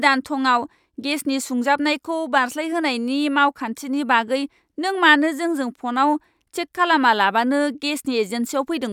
गोदान थंआव गेसनि सुंजाबनायखौ बारस्लायहोनायनि मावखान्थिनि बागै नों मानो जोंजों फ'नआव चेक खालामालाबानो गेसनि एजेन्सिनाव फैदोंमोन?